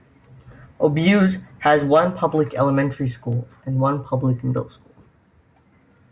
Obuse has one public elementary school and one public middle school.